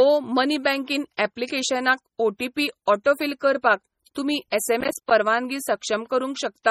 ओ money banking ऍप्लिकेशनाक OTP autofill करपाक तुमी एसएमएस परवानगी सक्षम करूंक शकता?